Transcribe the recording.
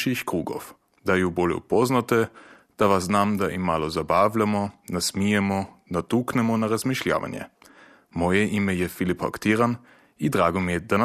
krugov, da jo bolje upoznate, da vas znam, da jim malo zabavljamo, nasmijemo, natuknemo na razmišljanje. Moje ime je Filip Aktiran in drago mi je, da nas